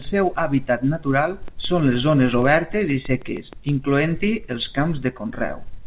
seu hàbitat natural són les zones obertes i seques, incloent-hi els camps de conreu.